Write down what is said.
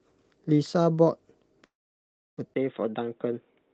Lesa bought Putih for Duncan